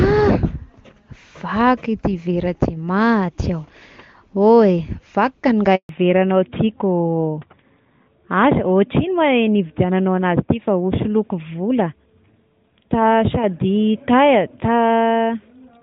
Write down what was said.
Ah vaky ity vera ity, maty aho, oh eh vakiko any ngah veranao ty kô, asa ohatrigno ma nividiananao azy ity fa hosoloiko vola, ta- sady taiah ta